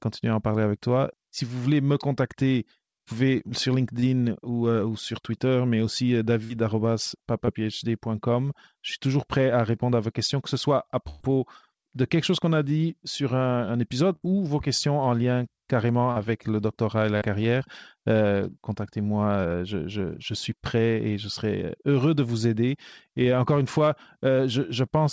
continuer à en parler avec toi. Si vous voulez me contacter, vous pouvez sur LinkedIn ou, sur Twitter, mais aussi euh, Je suis toujours prêt à répondre à vos questions, que ce soit à propos de quelque chose qu'on a dit sur un, épisode ou vos questions en lien carrément avec le doctorat et la carrière, euh, contactez-moi, euh, je, je, je, suis prêt et je serai euh, heureux de vous aider. Et encore une fois, euh, je, je, pense